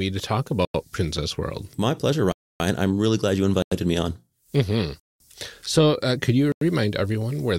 me to talk about Princess World. My pleasure, Ryan. I'm really glad you invited me on. Mm-hmm. So, uh, could you remind everyone where